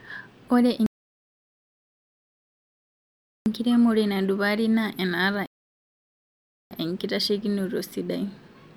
Ore enkiremore nadupari na enataa enkitashekinoto sidai